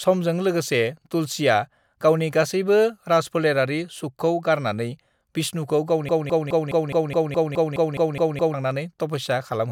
"समजों लोगोसे, तुलसीआ गावनि गासैबो राजफोलेरारि सुखखौ गारनानै विष्णुखौ गावनि थांनानै तपस्या